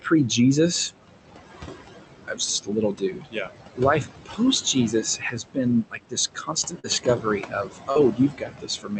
pre Jesus, I was just a little dude. Yeah. Life post Jesus has been like this constant discovery of, oh, you've got this for me,